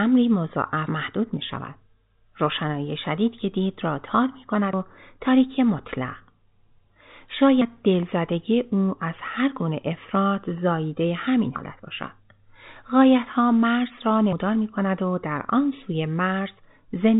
امری مضاعف محدود می شود. روشنایی شدید که دید را تار می کند و تاریکی مطلق. شاید دلزدگی او از هر گونه افراد زاییده همین حالت باشد. غایت ها مرز را نمودار می کند و در آن سوی مرز